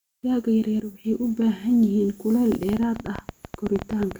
Digaaga yaryar waxay u baahan yihiin kulayl dheeraad ah koritaanka.